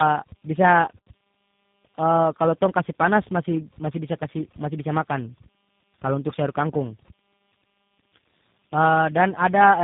bisa kalo tong kase panas masi- masi bisa kasi masi bisa makan kalo untuk sayur kangkung dan ada